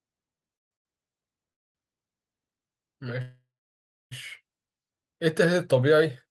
ماشي ايه التهديد الطبيعي